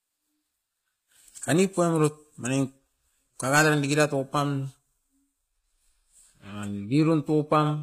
mani poimirut kaka dan diki da toupam. Aine diraon toupam